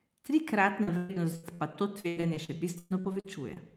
Trikratna vrednost pa to tveganje še bistveno povečuje.